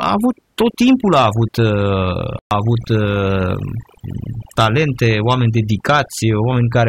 a avut tot timpul a avut, uh, a avut talente, oameni dedicați, oameni care